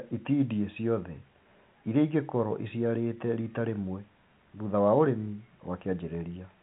itindiĩ ciothe iria ingĩkorwo iciarĩte rita rĩmwe thutha wa ũrĩmi wa kĩanjĩrĩria